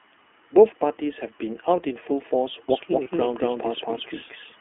both parties have been out in full force walking the ground these past weeks